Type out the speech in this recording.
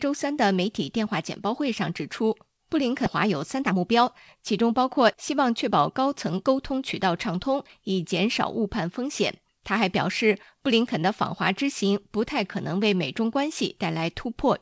周三的媒体电话简报会上指出，布林肯华有三大目标，其中包括希望确保高层沟通渠道畅通，以减少误判风险。他还表示，布林肯的访华之行不太可能为美中关系带来突破